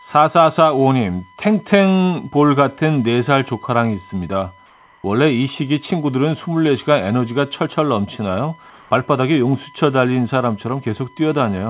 4445님, 탱탱 볼 같은 4살 조카랑 있습니다. 원래 이 시기 친구들은 24시간 에너지가 철철 넘치나요? 발바닥에 용수쳐 달린 사람처럼 계속 뛰어다녀요.